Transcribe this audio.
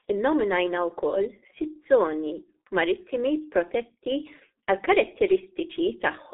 Innominajna wkoll sitt żoni marittimi protetti għall-karatterestiċi tagħhom